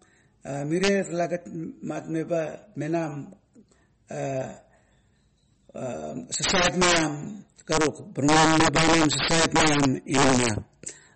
mire talagat tuga menam sasaip maiam karuk ebar man menam sasaip maiam inamaniap.